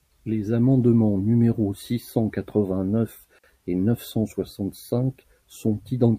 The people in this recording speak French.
Les amendements numéros six cent quatre-vingt-neuf et neuf cent soixante-cinq sont